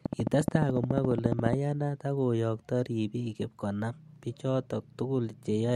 Kitestai komwa kole maiyanat ak koiyokto ribik ipkonam. bichotok tugul cheyai